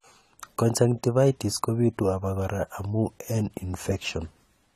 conjunctivitis kobitu abakora amun en infection